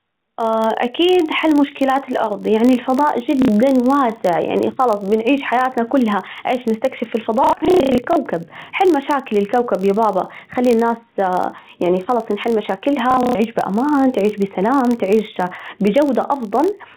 أكيد حل مشكلات الأرض ، يعني الفضاء جدًا واسع، لكن خلاص بنعيش حياتنا كلها إيش نستكشف في الفضاء؟ عندك الكوكب حل مشاكل الكوكب يا بابا، خلي الناس يعني خلاص، نحل مشاكلها وتعيش بأمان، تعيش بسلام، تعيش بجودة أفضل،